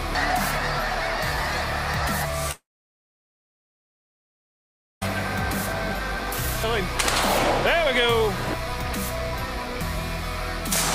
There we go.